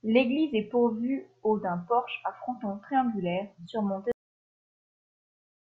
L'église est pourvue au d'un porche à fronton triangulaire surmonté